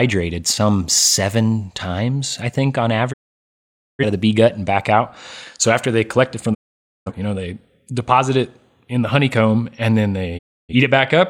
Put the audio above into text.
dehydrated some seven times, I think, on average of the bee gut and back out. So after they collect it from you know, they deposit it in the honeycomb and then they eat it back up